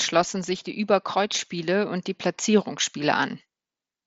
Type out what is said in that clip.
schlossen sich die Überkreuz-Spiele und die Platzierungsspiele an.